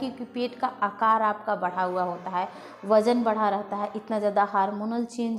क्योंकि पेट का आकार आपका बढ़ा हुआ होता है वज़न बढ़ा रहता है इतना ज़्यादा हार्मोनल चेंजेज